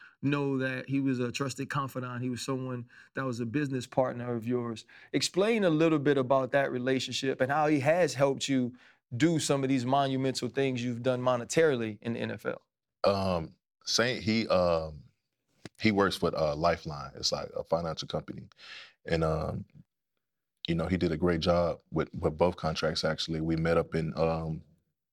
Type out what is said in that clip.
know that he was a trusted confidant. He was someone that was a business partner of yours. Explain a little bit about that relationship and how he has helped you do some of these monumental things you've done monetarily in the NFL. Um, Saint, he um, he works with uh, Lifeline. It's like a financial company, and um, you know he did a great job with with both contracts. Actually, we met up in um,